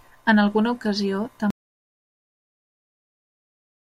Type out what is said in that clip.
En alguna ocasió,